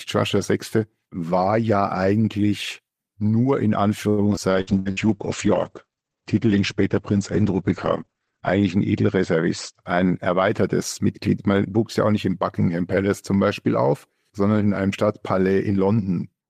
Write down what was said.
George VI., war ja eigentlich nur in Anführungszeichen der Duke of York. Titel, den später Prinz Andrew bekam. Eigentlich ein Edelreservist, ein erweitertes Mitglied. Man wuchs ja auch nicht im Buckingham Palace zum Beispiel auf, sondern in einem Stadtpalais in London.